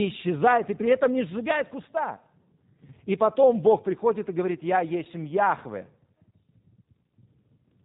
исчезает, и при этом не сжигает куста. И потом Бог приходит и говорит, я есть Яхве,